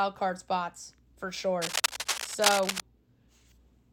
card spots for sure. So